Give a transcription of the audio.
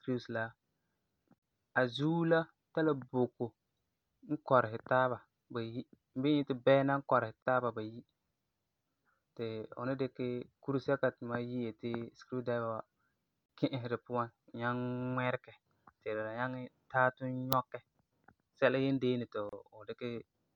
screws la, a zuo la tari la bogero n kɔresɛ taaba bayi, bii n yeti bɛɛna n kɔresɛ taaba bayi, ti fu ni dikɛ kure-sɛka ti mam yi ti screwdriver wa ki'isɛ di puan, nyaŋɛ ŋmɛregɛ ti di nyaŋɛ taatum nyɔkɛ sɛla yendeene ti fu dikɛ